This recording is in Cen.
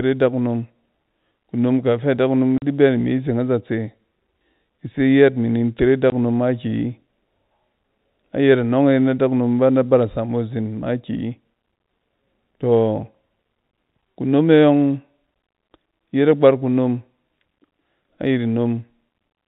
adakunom kunom ka fɛ adakunom di bɛ ni mi zeng azatse. Ise yɛt imi ni ntere adakunom makiyi. Ayɛtɛ anɔng e na dakunom ban da barasa mo izen makiyi. Tɔ kunome yɔng yet agbat kunom ayit nnom,